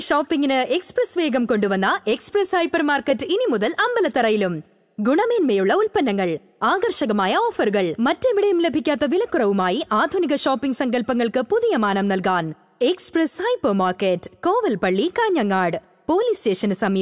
ഷോപ്പിംഗിന് express വേഗം കൊണ്ടുവന്ന express hyper market ഇനി മുതൽ അമ്പലത്തറയിലും ഗുണമേന്മയുള്ള ഉൽപ്പന്നങ്ങൾ ആകർഷകമായ ഓഫറുകൾ മറ്റെവിടെയും ലഭിക്കാത്ത വിലക്കുറവുമായി ആധുനിക ഷോപ്പിംഗ് സങ്കല്പങ്ങൾക്ക് പുതിയ മാനം നൽകാൻ express hyper market Kovalpally Kanhangad police സ്റ്റേഷന്